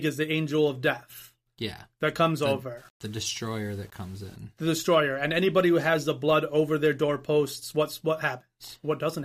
is the angel of death. Yeah. That comes the, over. The destroyer that comes in. The destroyer. And anybody who has the blood over their doorposts, what's what happens? What doesn't